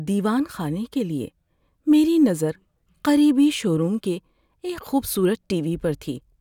دیوان خانے کے لیے میری نظر قریبی شو روم کے ایک خوبصورت ٹی وی پر تھی